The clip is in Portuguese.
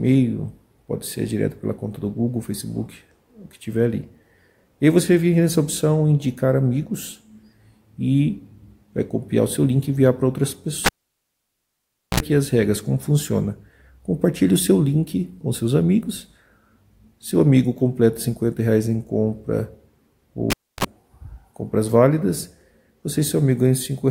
e-mail, pode ser direto pela conta do Google, Facebook, o que tiver ali. E aí você vem nessa opção indicar amigos e vai copiar o seu link e enviar para outras pessoas. aqui as regras, como funciona. Compartilhe o seu link com seus amigos. Seu amigo completa 50 reais em compra ou compras válidas. Você e seu amigo ganham 5